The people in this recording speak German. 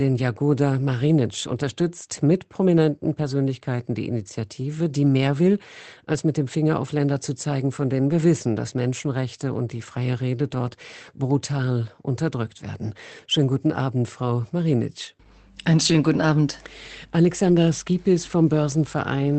Jagoda Marinic unterstützt mit prominenten Persönlichkeiten die Initiative, die mehr will, als mit dem Finger auf Länder zu zeigen, von denen wir wissen, dass Menschenrechte und die freie Rede dort brutal unterdrückt werden. Schönen guten Abend, Frau Marinic. Einen schönen guten Abend. Alexander Skipis vom Börsenverein